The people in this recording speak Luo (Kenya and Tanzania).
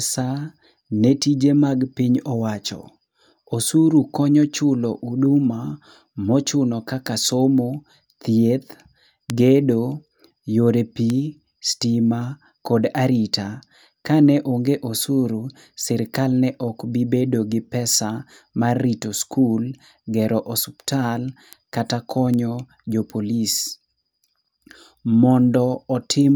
pesa ne tije mag piny owacho. Osuru konyo chulo uduma mochuno kaka somo, thieth, gedo, yore pii, stima kod arita. Kane onge osuru, sirkal ne okbibedo gi pesa mar rito skul, gero osuptal kata konyo jopolis. Mondo otim